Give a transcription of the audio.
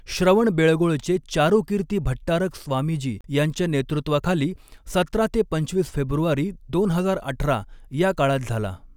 श्रवणबेळगोळचे चारूकीर्ती भट्टारक स्वामीजी यांच्या नेतृत्वाखाली सतरा ते पंचवीस फेब्रुवारी दोन हजार अठरा या काळात झाला.